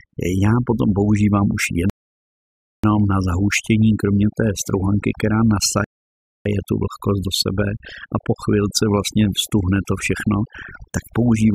já potom používám už jenom na zahuštění, kromě té strouhanky, která nasaje tu vlhkost do sebe a po chvilce vlastně vstuhne to všechno, tak používám